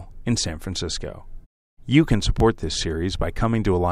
in San Francisco. You can support this series by coming to a live